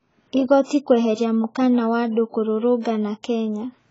Igoti kũĩheria mokana wa andũ kũrũrũngana Kenya.